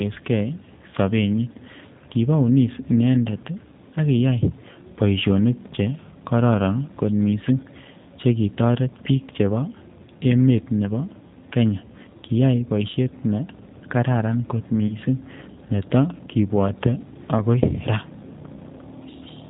kokeskei sobenyin, kibounis inendet ak kiyai boishonik chekororon kot mising chekitoret biik chebo emet nebo Kenya, kiyai boishet nekararn kot mising netokibwote akoi raa.